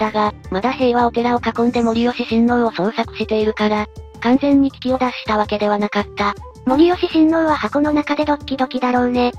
だが、まだ兵はお寺を囲んで森吉親王を捜索しているから、完全に危機を脱したわけではなかった。森吉親王は箱の中でドッキドキだろうね。